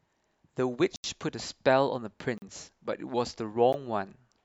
the witch put a spell on the prince but it was the wrong one